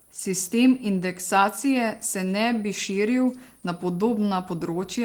Sistem indeksacije se ne bi širil na podobna področja,